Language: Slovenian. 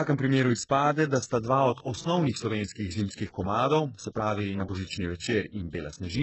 vsakem primeru izpade, da sta dva od osnovnih slovenskih zimskih komadov, se pravi Na božični večer in Bela